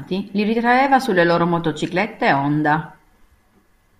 li ritraeva sulle loro motociclette Honda.